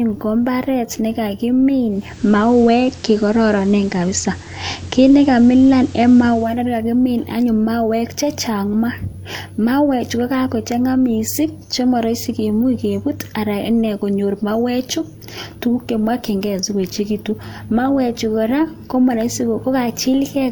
ko imbaaret nekakimiin mauwek che kararanen kapsa, kiit nekamilan eng mauwandani kakimiin anyun mauwek chechang maa. Mauwek chu kokakochanga mising che maraisi kemuch keput anan inee konyor mauwechu tuuguk chemakchinkei sikoechekitun, mauwechu kora komaraisi kokachilkei